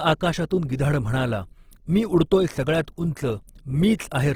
आकाशातून गिधाड म्हणाला, मी उडतॊय सगळ्यात उंच, मीच आहे